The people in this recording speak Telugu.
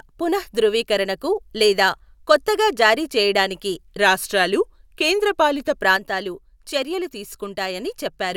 పునఃధృవీకరణకు లేదా కొత్తగా జారీ చేయడానికి రాష్ట్రాలు, కేంద్ర పాలిత ప్రాంతాలు చర్యలు తీసుకుంటాయని చెప్పారు.